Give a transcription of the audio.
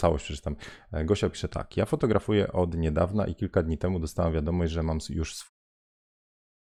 całość przeczytam. Gosia pisze tak. Ja fotografuję od niedawna i kilka dni temu dostałam wiadomość, że mam już swój styl. Mimo, że jeszcze